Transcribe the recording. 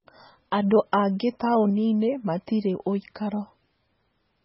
Andũ angĩ taũni-inĩ matirĩ ũikaro